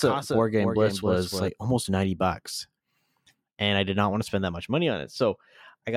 cost of Board Game Bliss was like almost 90 bucks, and I did not want to spend that much money on it, so I